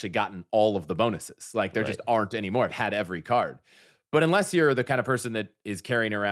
gotten all of the bonuses like there right. just aren't anymore i've had every card but unless you're the kind of person that is carrying around